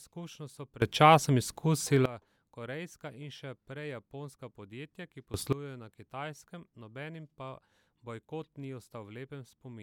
izkušnjo so pred časom izkusila korejska in še prej japonska podjetja, ki poslujejo na Kitajskem, nobenim pa bojkot ni ostal v lepem spominu.